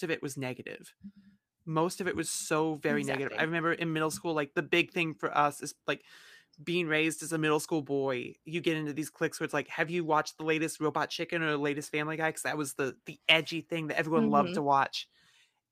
of it was negative. Most of it was so very exactly. negative. I remember in middle school, like the big thing for us is like being raised as a middle school boy. You get into these cliques where it's like, have you watched the latest Robot Chicken or the latest Family Guy? Because that was the the edgy thing that everyone mm-hmm. loved to watch.